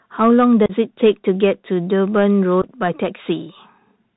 how long does it take to get to Durban Road by taxi